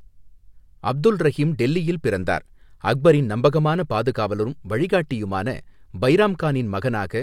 அப்துல் ரஹீம் டெல்லியில் பிறந்தார், அக்பரின் நம்பகமான பாதுகாவலரும் வழிகாட்டியுமான பைராம் கானின் மகனாக,